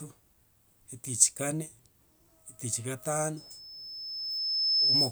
etichi kane, etichi gatano,